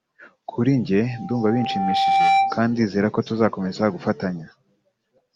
kuri njye ndumva binshimishije kandi ndizerako tuzakomeza tugafatanya